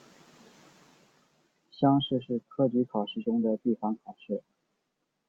乡试是科举考试中的地方考试。